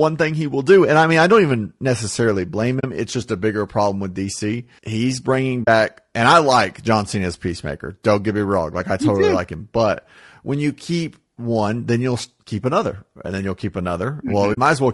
one thing he will do. And I mean, I don't even necessarily blame him. It's just a bigger problem with DC. He's bringing back, and I like John Cena's Peacemaker. Don't get me wrong. Like, I totally like him. But when you keep one, then you'll keep another, and then you'll keep another. Mm-hmm. Well, we might as well